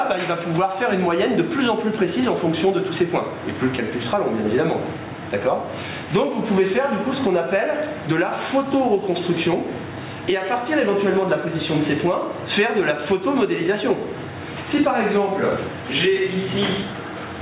bah, il va pouvoir faire une moyenne de plus en plus précise en fonction de tous ces points. Et plus le calcul sera long, bien évidemment. D'accord Donc vous pouvez faire du coup ce qu'on appelle de la photo et à partir éventuellement de la position de ces points, faire de la photomodélisation. Si par exemple, j'ai ici